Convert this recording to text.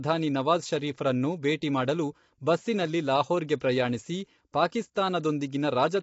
ಪ್ರಧಾನಿ ನವಾಜ಼್ ಶರೀಫ್ರನ್ನು ಭೇಟಿ ಮಾಡಲು ಬಸ್ಸಿನಲ್ಲಿ ಲಾಹೋರ್ಗೆ ಪ್ರಯಾಣಿಸಿ, ಪಾಕಿಸ್ತಾನದೊಂದಿಗಿನ